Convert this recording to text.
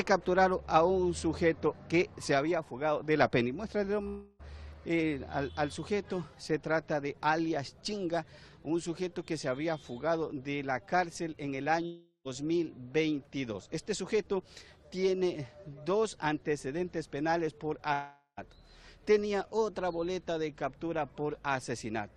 recapturaron a un sujeto que se había fugado de la pena. Y muéstrale más eh, al, sujeto, se trata de alias Chinga, un sujeto que se había fugado de la cárcel en el año 2022. Este sujeto tiene dos antecedentes penales por asesinato tenía otra boleta de captura por asesinato.